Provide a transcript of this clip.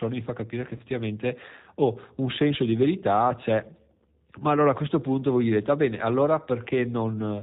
mi fa capire che effettivamente oh, un senso di verità c'è. Ma allora a questo punto voi direte, va bene, allora perché non